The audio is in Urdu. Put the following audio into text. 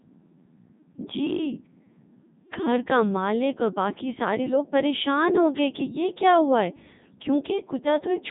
جی گھر کا مالک اور باقی سارے لوگ پریشان ہو گئے کہ یہ کیا ہوا ہے کیونکہ کتا تو ایک